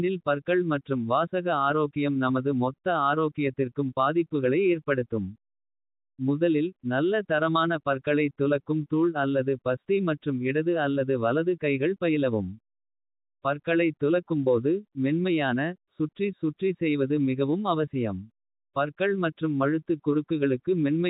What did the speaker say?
பற்கள் மற்றும் வாசக ஆரோக்கியம் நமது. மொத்த ஆரோக்கியத்திற்கும் பாதிப்புகளை ஏற்படுத்தும். முதலில் நல்ல தரமான பற்களைத் துலக்கும் தூள். அல்லது பஸ்தி மற்றும் இடது அல்லது வலது கைகள் பயிலவும். பற்களைத் துலக்கும்போது மென்மையான. சுற்றி சுற்றி செய்வது மிகவும் அவசியம. பற்கள் மற்றும் மழுத்துக் குறுக்குகளுக்கு மென்மையான.